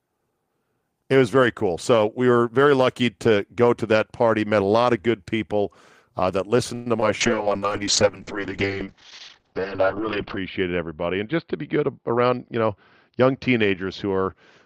it was very cool. So we were very lucky to go to that party. Met a lot of good people uh, that listened to my show on 97.3 The Game, and I really appreciated everybody. And just to be good around, you know, young teenagers who are